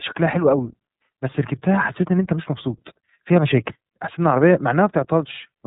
شكلها حلو قوي بس ركبتها حسيت ان انت مش مبسوط فيها مشاكل حسيت ان العربيه مع انها ما بتعطلش ما